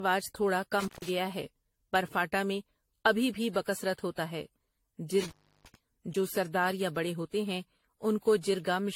رواج تھوڑا کم گیا ہے پر فاٹا میں ابھی بھی بکثرت ہوتا ہے جو سردار یا بڑے ہوتے ہیں ان کو جرگہ